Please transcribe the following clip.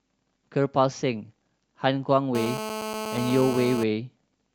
Kirpal Singh Han Guangwei and Yeo Wei Wei